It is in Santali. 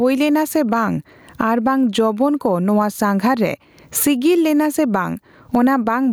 ᱦᱳᱭ ᱞᱮᱱᱟ ᱥᱮᱵᱟᱝ ᱟᱨᱵᱟᱝ ᱡᱚᱵᱚᱱ ᱠᱚ ᱱᱚᱣᱟ ᱥᱟᱸᱜᱷᱟᱨ ᱨᱮ ᱥᱤᱜᱤᱞ ᱞᱮᱱᱟ ᱥᱮ ᱵᱟᱝ ᱚᱱᱟ ᱵᱟᱝ